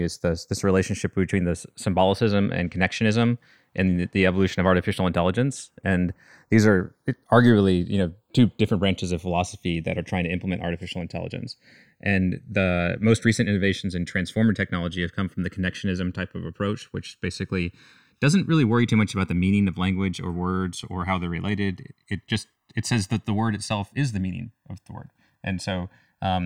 is this this relationship between this symbolicism and connectionism, and the evolution of artificial intelligence. And these are arguably, you know, two different branches of philosophy that are trying to implement artificial intelligence. And the most recent innovations in transformer technology have come from the connectionism type of approach, which basically doesn't really worry too much about the meaning of language or words or how they're related. It just it says that the word itself is the meaning of the word. And so um,